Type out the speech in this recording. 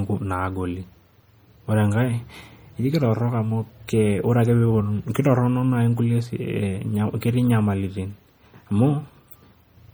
nagolii. oree enkae kitoronok amuu ketii inyamalitin